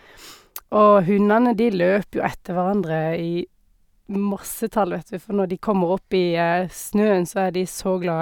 Og hundene, de løp jo etter hverandre i massetall, vet du, for når de kommer opp i snøen, så er de så glade.